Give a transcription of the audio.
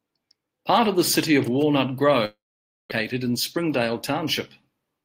Part of the city of Walnut Grove located in Springdale Township.